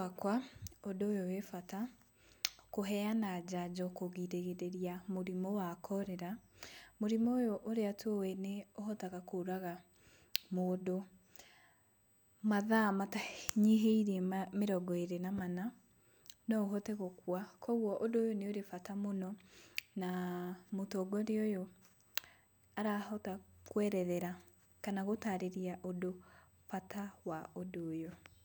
rwakwa ũndũ ũyũ wĩ bata, kũheana njanjo kũgirĩrĩria mũrimũ wa cholera. Mũrimũ ũyũ ũrĩa tũĩ nĩũhotaga kũraga mũndũ mathaa matanyihĩirie mĩrongo ĩrĩ na mana, no ũhote gũkua, kogwo ũndũ ũyũ nĩũrĩ bata mũno. Na mũtongoria ũyũ arahota kwerethera kana gũtarĩria ũndũ, bata wa ũndũ ũyũ.